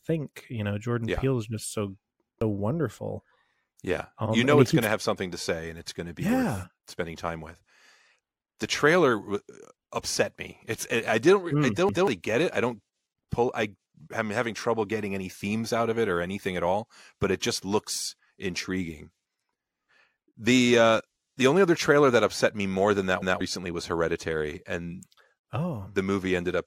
think. You know, Jordan yeah. Peele is just so so wonderful. Yeah, um, you know it's keeps... going to have something to say, and it's going to be yeah. worth spending time with. The trailer upset me. It's I didn't mm. I don't really get it. I don't pull. I I'm having trouble getting any themes out of it or anything at all, but it just looks intriguing. The uh, the only other trailer that upset me more than that one recently was Hereditary, and oh, the movie ended up